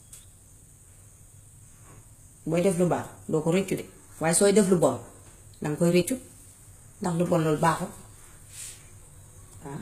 Booy def lu baax doo ko réccu de. Waaye sooy def lu bon daŋ koy réccu ndax lu bon loolu baaxul waaw.